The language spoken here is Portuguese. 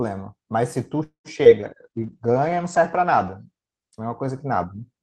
problema. Mas se tu chega e ganha, não serve pra nada. Não é uma coisa que nada. né?